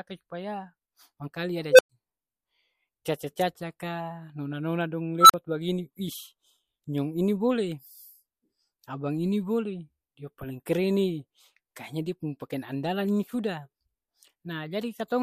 pake supaya mangkali ada caca-caca ka, nona-nona dong lewat bagini, iss nyong ini boleh, abang ini boleh. Dia paleng keren e, kayanya dia pung pakian andalan ini sudah. Nah jadi katong